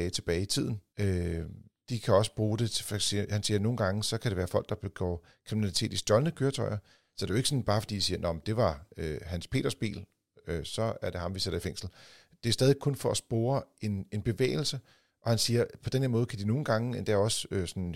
tilbage i tiden. Øh, de kan også bruge det til, for han siger, at nogle gange, så kan det være folk, der begår kriminalitet i stjålne køretøjer. Så det er jo ikke sådan bare, fordi de siger, at det var øh, Hans Peters bil, øh, så er det ham, vi sætter i fængsel. Det er stadig kun for at spore en, en bevægelse, og han siger, på den her måde kan de nogle gange endda også øh, sådan